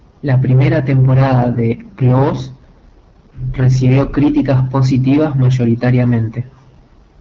La primera temporada de "Claws" recibió críticas positivas mayoritariamente.